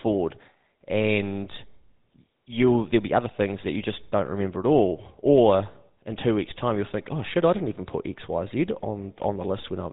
forward and you'll there'll be other things that you just don't remember at all, or in two weeks' time you'll think, oh shit, I didn't even put X Y Z on on the list when I